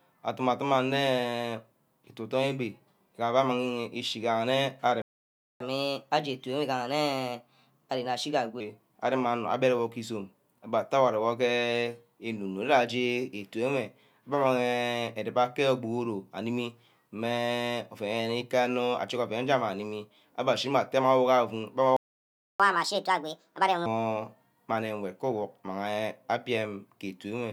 adum-adum aneh utitu ebi gamah amang eh ishi gaha nne aremi ahe otu iga nneh eh arene ashiga agwe areme, onor abere wor ke izome, abah atteh arewor ke inu-nu je ke etu enwe, abbeh amangi edubor ke iguru animi meh ouen ika-onor aje ouen nje animi abbeh ashina atteh meh awor auu gbana ashi nna agwe abbeh areue wor mani enwed ke ogbuck mageh ania ke etu enwe.